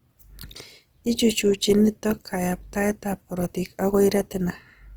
Ichuchuchi nitok kayaptaetab korotik akoi retina